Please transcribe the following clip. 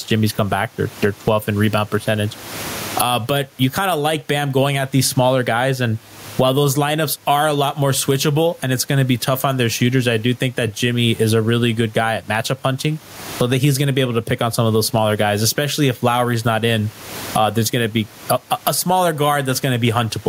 Jimmy's come back. They're they're 12th in rebound percentage. Uh, but you kind of like Bam going at these smaller guys. And while those lineups are a lot more switchable and it's going to be tough on their shooters, I do think that Jimmy is a really good guy at matchup hunting. So that he's going to be able to pick on some of those smaller guys, especially if Lowry's not in. Uh, there's going to be a, a smaller guard that's going to be huntable.